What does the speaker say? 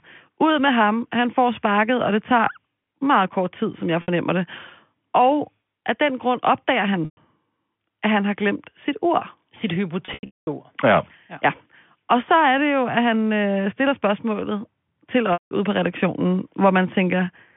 Ud med ham, han får sparket, og det tager meget kort tid, som jeg fornemmer det. Og af den grund opdager han, at han har glemt sit ur. Sit hypotetiske ur. Ja. ja. ja. Og så er det jo, at han øh, stiller spørgsmålet til os ude på redaktionen, hvor man tænker,